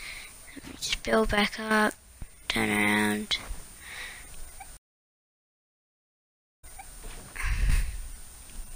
Let me just build back up, turn around.